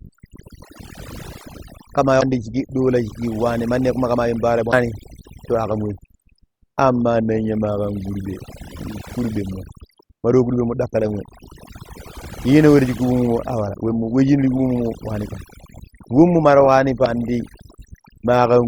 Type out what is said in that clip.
ka ma mandi shikki duula shikki wani ne mani kamar yun panro yaboni kpanani to a kam wem. Amma ma ninya ma kan kurɓe, kurɓe mo mar wa kurɓe mo dakkilan we yina we ti shik kurbemo a waalam wenmo washiri shik kurɓen mo wani fa. Wom mar wanipa madi ma kan